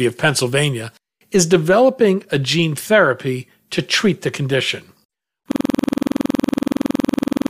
of Pennsylvania, is developing a gene therapy to treat the condition. We